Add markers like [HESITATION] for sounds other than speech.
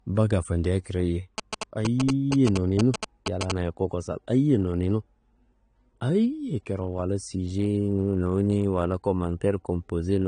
bakka fandea kirayiye. Ayiye nonenu yallana [HESITATION] ayiye nonenu, ayiye coron walla sije nowune, wala komanter kompose,